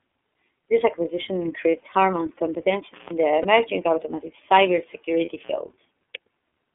This acquisition increased Harman's competencies in the emerging automotive cyber-security field.